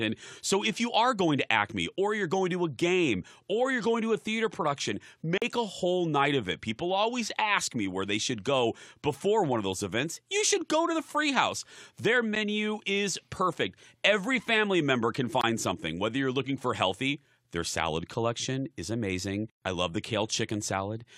So if you are going to Acme, or you're going to a game, or you're going to a theater production, make a whole night of it. People always ask me where they should go before one of those events. You should go to the Free House. Their menu is perfect. Every family member can find something, whether you're looking for healthy their salad collection is amazing. I love the kale chicken salad.